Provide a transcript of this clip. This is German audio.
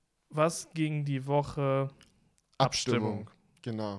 Was ging die Woche? Abstimmung. Abstimmung. Genau.